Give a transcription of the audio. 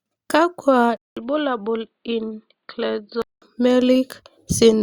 kakwa ibulaul in Cleidorhizomelic